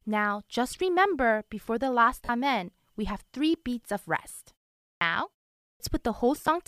Now, just remember before the last amen, we have three beats of rest. Now, let's put the whole song